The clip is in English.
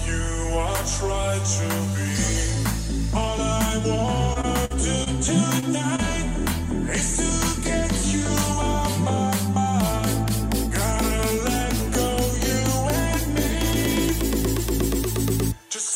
you, I tried to be.